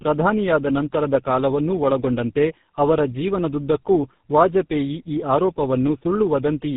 ಪ್ರಧಾನಿಯಾದ ನಂತರದ ಕಾಲವನ್ನೂ ಒಳಗೊಂಡಂತೆ ಅವರ ಜೀವನದುದ್ದಕ್ಕೂ ವಾಜಪೇಯಿ ಈ ಆರೋಪವನ್ನು ಸುಳ್ಳು ವದಂತಿ